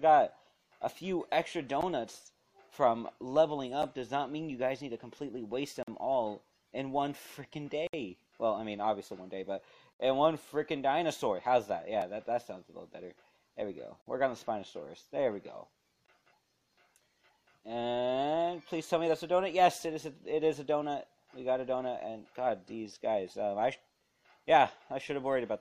got a few extra donuts from leveling up does not mean you guys need to completely waste them all in one freaking day. Well, I mean, obviously one day, but in one freaking dinosaur. How's that? Yeah, that, that sounds a little better. There we go. Work on the Spinosaurus. There we go. And please tell me that's a donut. Yes, it is. A, it is a donut. We got a donut. And God, these guys. Um, I, yeah, I should have worried about